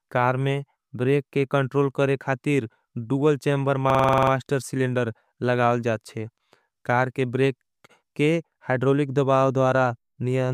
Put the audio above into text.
कार में। ब्रेक के कंट्रोल करे खातिर डूल चैम्बर मास्टर सिलेंडर लगाओ जाते। हैं कार के ब्रेक के हाईड्रोलिक दबाव द्वारा